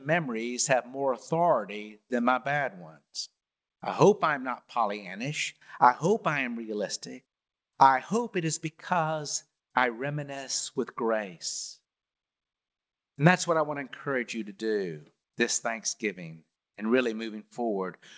memories have more authority than my bad ones. I hope I'm not Pollyannish. I hope I am realistic. I hope it is because I reminisce with grace. And that's what I want to encourage you to do this Thanksgiving and really moving forward